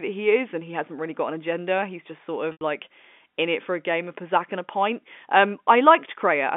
that he is and he hasn't really got an agenda. He's just sort of like in it for a game of Pazaak and a pint. Um, I liked Kreia and